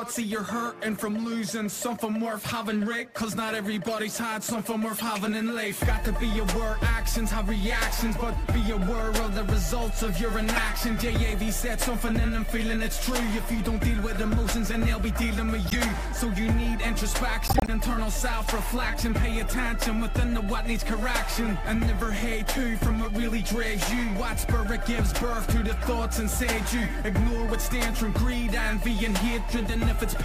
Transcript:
See you're hurting from losing something worth having right Cause not everybody's had something worth having in life Got to be aware actions have reactions But be aware of the results of your inaction J.A.V said something and I'm feeling it's true If you don't deal with emotions then they'll be dealing with you So you need introspection, internal self-reflection Pay attention within the what needs correction And never hate too from what really drags you What spirit gives birth to the thoughts inside you Ignore what stands from greed, envy and hatred And if it's